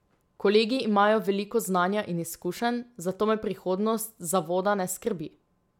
Kolegi imajo veliko znanja in izkušenj, zato me prihodnost zavoda ne skrbi.